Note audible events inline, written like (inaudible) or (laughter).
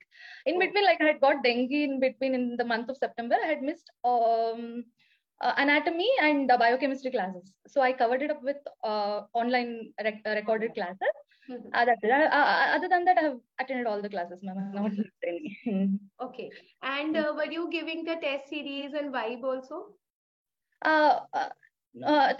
In oh. between, like I had got dengue in between in the month of September. I had missed um uh, anatomy and uh, biochemistry classes. So I covered it up with uh, online rec- uh, recorded classes. Mm-hmm. Uh, uh, other than that, I have attended all the classes, ma'am. not any. (laughs) okay. And were you giving the test series and vibe also? Uh, uh, vibe